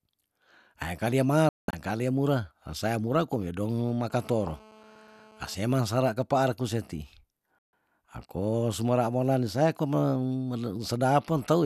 hae kali dia mahal nae kali ya murah hesaya murah ko wedong maka toro hase mengsera kepaarku seti hako sumera molan ne saya komeng mene sedapen teu